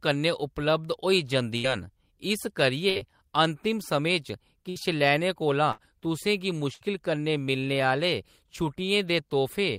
कन्नै उपलब्ध होई जंदियां न, इस करियै अंतिम समें च किश लैने कोला तुसें गी मुश्कल कन्नै मिलने आह्‌‌‌ले छुट्टियें दे तोह्‌‌फे